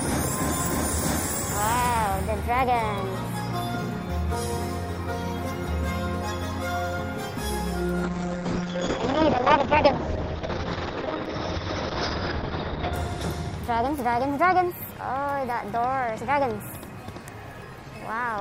Wow, the dragon. I need a lot of dragons. Dragons, dragons, dragons. Oh, that doors, dragons. Wow,